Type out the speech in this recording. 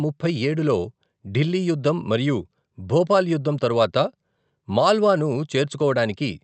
ముప్పై ఏడులో ఢిల్లీ యుద్ధం మరియు భోపాల్ యుద్ధం తరువాత మాల్వాను చేర్చుకోవడానికి